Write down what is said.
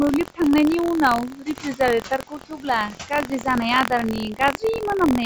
मोब्लिब थांनायनि उनाव रेफ्रिजारेटरखौ खेवब्ला गाज्रि जानाय आदारनि गाज्रि मोनामनाया